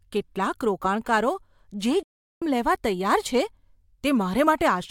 કેટલાક રોકાણકારો જે લેવા તૈયાર છે, તે મારા માટે